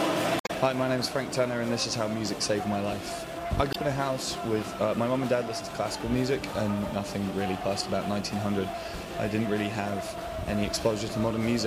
Hi, my name is Frank Turner, and this is how music saved my life. I grew up in a house with uh, my mum and dad listened to classical music, and nothing really past about 1900. I didn't really have any exposure to modern music,